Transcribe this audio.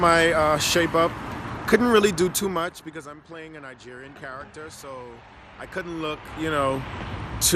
my uh, shape up. Couldn't really do too much because I'm playing a Nigerian character, so I couldn't look, you know,